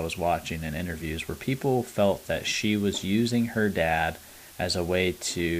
was watching and interviews where people felt that she was using her dad as a way to